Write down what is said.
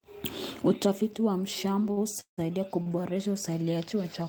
Utafiti wa mashamba husaidia kuboresha uzalishaji wa